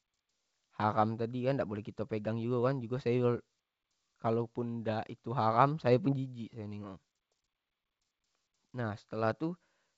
haram tadi kan dak boleh kito pegang jugo kan tu sayo kalo pun dak tu haram sayo pun jijik nengok, nah setelah tu